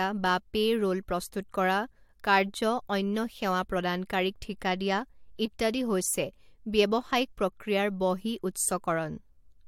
বা payroll প্ৰস্তুত কৰা কাৰ্য অন্য সেৱা প্ৰদানকাৰীক ঠিকা দিয়া ইত্যাদি হৈছে ব্যৱসায়িক প্ৰক্ৰিয়াৰ বহিঃউৎসকৰণ।